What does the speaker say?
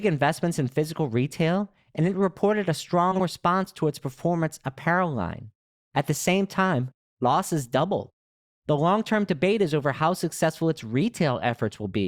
investments in physical retail, and it reported a strong response to its performance apparel line. At the same time, losses doubled. The long term debate is over how successful its retail efforts will be.